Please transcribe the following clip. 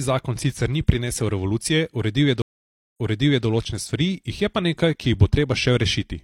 zakon sicer ni prinesel revolucije, uredil je določene stvari, jih je pa nekaj, ki jih bo treba še rešiti.